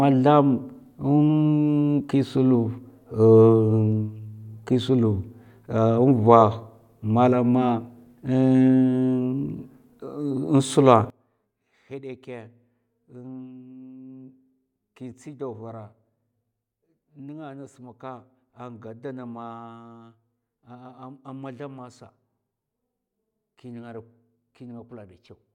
zlam, ki sluv ki sluv, nvuh, malama nsula, hèdèkè, ki tsi dawa vara, nènga ngas maka an ga danama ma zlam masa. Ki nga dok, ki nga kulla ghida chaw